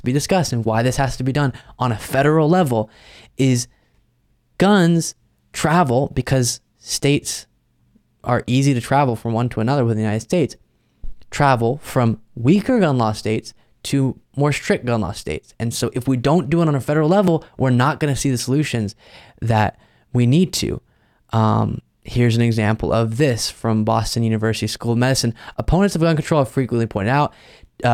be discussed and why this has to be done on a federal level is guns travel because states are easy to travel from one to another within the United States, travel from weaker gun law states to more strict gun law states. And so if we don't do it on a federal level, we're not going to see the solutions that we need to. Um, here's an example of this from Boston University School of Medicine. Opponents of gun control have frequently pointed out uh,